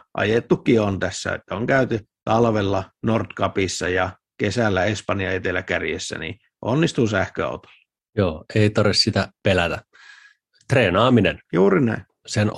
ajettukin on tässä, että on käyty talvella Nordkapissa ja kesällä Espanja eteläkärjessä, niin onnistuu sähköauto. Joo, ei tarvitse sitä pelätä. Treenaaminen. Juuri näin. Sen